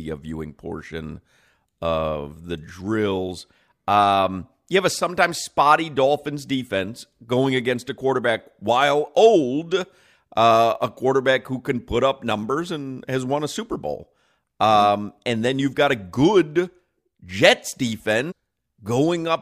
viewing portion of the drills. Um, you have a sometimes spotty Dolphins defense going against a quarterback while old, uh, a quarterback who can put up numbers and has won a Super Bowl. Um, and then you've got a good Jets defense going up